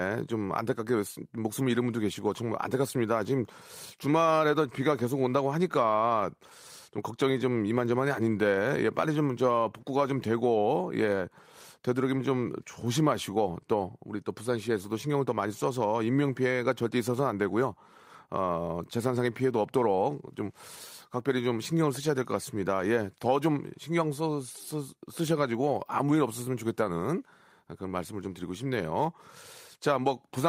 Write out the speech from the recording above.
좀 안타깝게 목숨을 잃은 분도 계시고 정말 안타깝습니다. 지금 주말에도 비가 계속 온다고 하니까 좀 걱정이 좀 이만저만이 아닌데 예, 빨리 좀 저 복구가 좀 되고 예. 되도록이면 좀 조심하시고 또 우리 또 부산시에서도 신경을 더 많이 써서 인명 피해가 절대 있어서는 안 되고요. 어, 재산상의 피해도 없도록 좀 각별히 좀 신경을 쓰셔야 될 것 같습니다. 예. 더 좀 신경 써, 쓰, 쓰셔가지고 아무 일 없었으면 좋겠다는 그런 말씀을 좀 드리고 싶네요. 자, 뭐